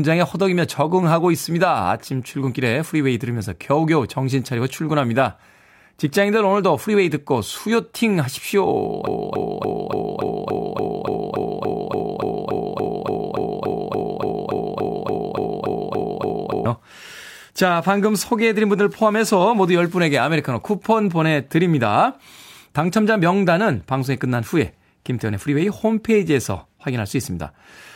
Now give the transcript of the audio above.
분장에 허덕이며 적응하고 있습니다. 아침 출근길에 프리웨이 들으면서 겨우겨우 정신 차리고 출근합니다. 직장인들 오늘도 프리웨이 듣고 수요팅 하십시오 자, 방금 소개해드린 분들 포함해서 모두 10분에게 아메리카노 쿠폰 보내드립니다. 당첨자 명단은 방송이 끝난 후에 김태현의 프리웨이 홈페이지에서 확인할 수 있습니다.